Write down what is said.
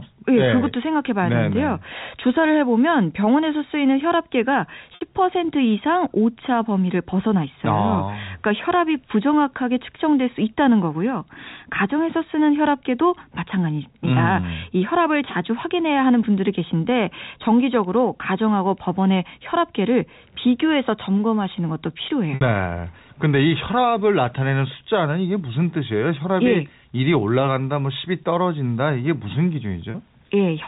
예, 네. 그것도 생각해 봐야 네, 되는데요. 네. 조사를 해 보면 병원에서 쓰이는 혈압계가 10% 이상 오차 범위를 벗어나 있어요. 아. 그러니까 혈압이 부정확하게 측정될 수 있다는 거고요. 가정에서 쓰는 혈압계도 마찬가지입니다. 음. 이 혈압을 자주 확인해야 하는 분들이 계신데 정기적으로 가정하고 법원의 혈압계를 비교해서 점검하시는 것도 필요해요. 네. 근데 이 혈압을 나타내는 숫자는 이게 무슨 뜻이에요? 혈압이 예. 일 1이 올라간다, 뭐십이 떨어진다, 이게 무슨 기준이죠? 예,